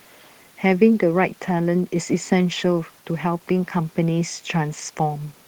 having the right talent is essential to helping companies transform